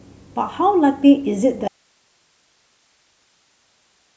but how likely is it that